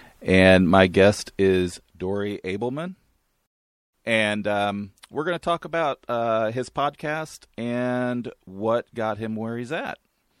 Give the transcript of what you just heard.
And my guest is Dory Abelman. And um, we're going to talk about uh, his podcast and what got him where he's at.